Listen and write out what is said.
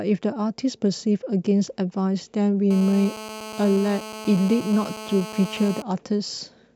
if the artist persists against advice then we may elect not to feature the artist